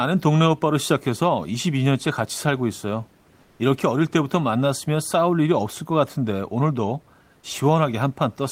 아는 동네 오빠로 시작해서 22년째 같이 살고 있어요. 이렇게 어릴 때부터 만났으면 싸울 일이 없을 것 같은데 오늘도 시원하게 한 판